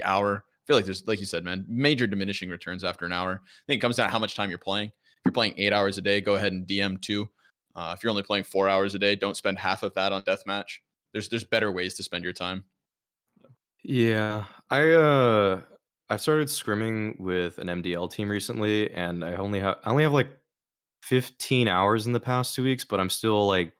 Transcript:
hour. I feel like there's like you said, man, major diminishing returns after an hour. I think it comes down how much time you're playing. If you're playing eight hours a day, go ahead and DM two. Uh, if you're only playing four hours a day, don't spend half of that on deathmatch. There's there's better ways to spend your time. Yeah, I uh I started scrimming with an MDL team recently, and I only have I only have like 15 hours in the past two weeks, but I'm still like